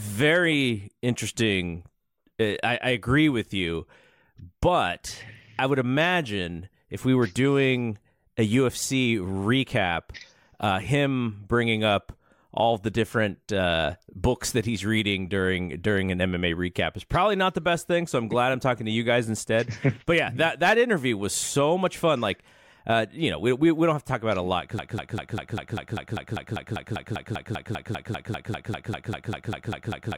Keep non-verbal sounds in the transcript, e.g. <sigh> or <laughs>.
very interesting. Uh, I, I agree with you, but I would imagine if we were doing a UFC recap, uh, him bringing up all the different uh, books that he's reading during during an MMA recap is probably not the best thing. So I'm glad I'm talking to you guys instead. <laughs> But yeah, that that interview was so much fun. Like uh, you know, we, we, we, don't have to talk about a lot because about